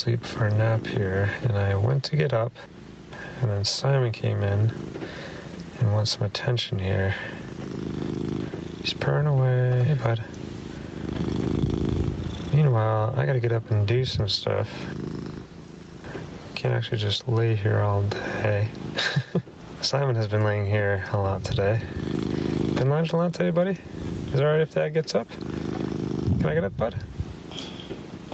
asleep for a nap here, and I went to get up, and then Simon came in and wants some attention here. He's purring away. Hey, bud. Meanwhile, I gotta get up and do some stuff. Can't actually just lay here all day. Simon has been laying here a lot today. Been lounging a lot today, buddy? Is it alright if Dad gets up? Can I get up, bud?